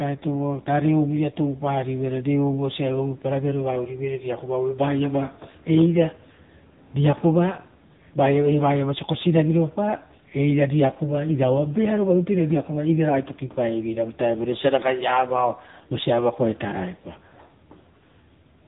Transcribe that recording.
kakaeto ra reouvuia touparivere iu vosia vearova ourivere riakova iri a riakova, vaia va eira evaiava osa kosiraviropa era riakova vearovarutu eira ina ouavora ira ragai toki paevera vo vutaiare osa ragaila vaoia koetaraepa.